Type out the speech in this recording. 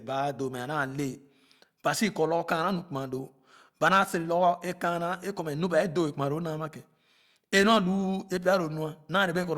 ba doo mɛ a naa le ba so kɔ lorgor kaana kɔ mɛ nu ba doo eh kuma loo naa maa ke'n e nu a lo pya lu nu naa le bee kɔ